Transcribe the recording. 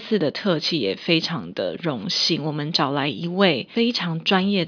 次的特辑也非常的荣幸，我们找来一位非常专业